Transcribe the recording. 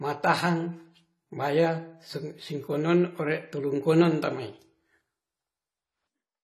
matahang maya sun singkonon ore turungkunun tamae.